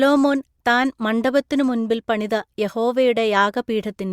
ശലോമോൻ താൻ മണ്ഡപത്തിന്നു മുമ്പിൽ പണിത യഹോവയുടെ യാഗപീഠത്തിന്മേൽ